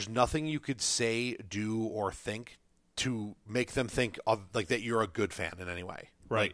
nothing you could say, do, or think to make them think of like that you're a good fan in any way. Right.